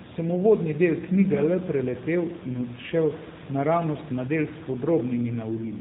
sem uvodni del knjige le preletel in odšel naravnost na del s podrobnimi navodili.